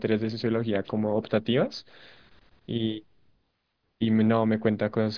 materias de sociología como optativas y, y me- no, me cuenta cosas